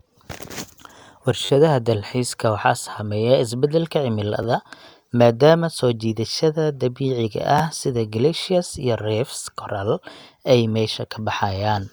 Warshadaha dalxiiska waxaa saameeya isbeddelka cimiladu maadaama soo jiidashada dabiiciga ah sida glaciers iyo reefs coral ay meesha ka baxayaan.